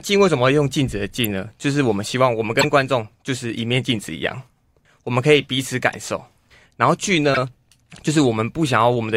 近”为什么用镜子的“镜”呢？就是我们希望我们跟观众就是一面镜子一样，我们可以彼此感受。然后“剧”呢，就是我们不想要我们的